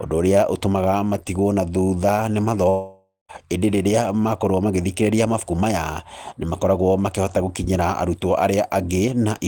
ũndũ ũrĩa ũtũmaga matigwo na thutha nĩ mathomo. ĩndĩ rĩrĩa makorwo magĩthikĩrĩria mabuku maya nĩ makoragwo makĩhota gũkinyĩra arutwo arĩa angĩ na